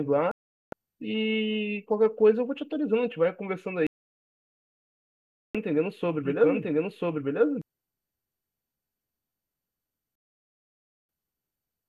lá e qualquer coisa eu vou te atualizando. A gente vai conversando aí, entendendo sobre, beleza?